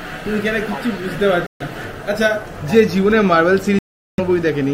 তুমি কেন কিছু বুঝতে পারতে না আচ্ছা যে জীবনে মার্বেল সিরিজের বই দেখেনি